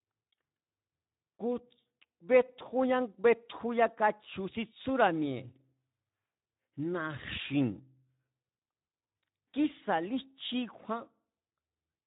ku bet, betju, betju yaka chu̱ xi tsúra̱ mi̱e̱, na̱xi̱n, kísa̱ líjchí kjúan